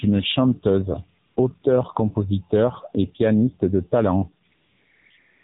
une chanteuse, auteur-compositeur et pianiste de talent.